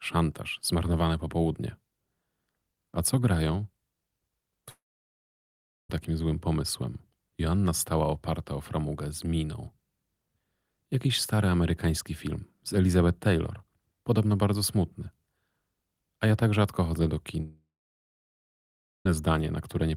szantaż, zmarnowane popołudnie. A co grają? W takim złym pomysłem. Joanna stała oparta o framugę z miną. Jakiś stary amerykański film z Elizabeth Taylor, podobno bardzo smutny. A ja tak rzadko chodzę do kina. zdanie, na które nie